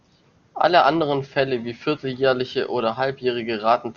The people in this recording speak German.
Alle anderen Fälle wie vierteljährliche oder halbjährliche Ratenzahlungen